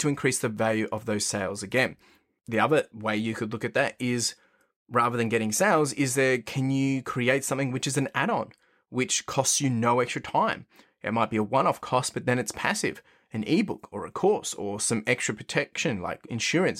to increase the value of those sales again. The other way you could look at that is rather than getting sales is there can you create something which is an add-on which costs you no extra time it might be a one-off cost but then it's passive an ebook or a course or some extra protection like insurance